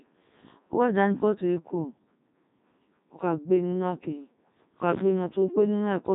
ti uwo gba dà ni pot wé kuro wo ka gbéè ni una kéè wo ka gbéè ni una ti uwo gbé è ni una rẹn